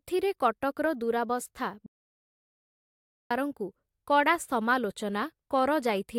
ଏଥିରେ କଟକ୍‌ର ଦୂରାବସ୍ଥା ସରକାରଙ୍କୁ କଡ଼ା ସମାଲୋଚନା କରଯାଇଥିଲା